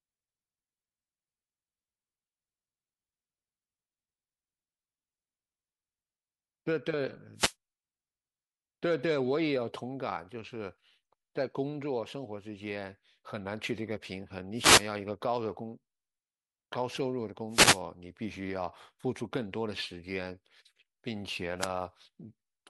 对对对对，我也有同感，就是在工作生活之间很难去这个平衡。你想要一个高的工、高收入的工作，你必须要付出更多的时间，并且呢，嗯